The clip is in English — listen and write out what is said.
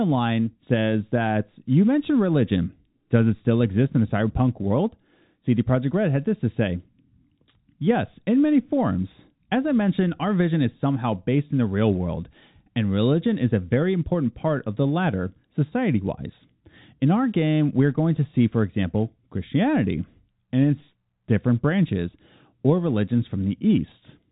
Online says that you mentioned religion. Does it still exist in the cyberpunk world? CD Projekt Red had this to say. Yes, in many forms. As I mentioned, our vision is somehow based in the real world, and religion is a very important part of the latter, society wise. In our game, we're going to see, for example, Christianity and its different branches or religions from the East.